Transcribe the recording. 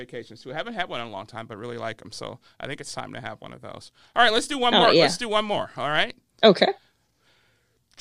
vacations too. I haven't had one in a long time, but really like them. So I think it's time to have one of those. All right, let's do one oh, more. Yeah. Let's do one more. All right. Okay.